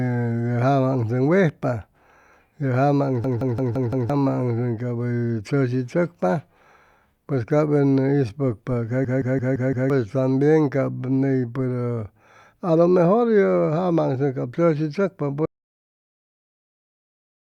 jama aŋzʉŋ wejpa ye jama aŋsʉŋ cap hʉy tzʉshi tzʉcpa pues cap ni ispʉcpa pues ca pues tambien cap ney puede alomejor ye jama aŋzaŋ cap tzʉshi tzʉcpa pues caji